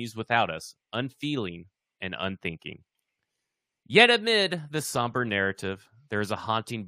without us, unfeeling and unthinking. Yet, amid the somber narrative, there is a haunting